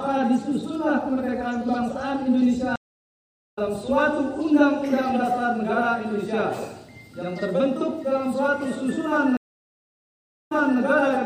disusunlah kemerdekaan kebangsaan Indonesia dalam suatu undang-undang dasar negara Indonesia yang terbentuk dalam suatu susunan negara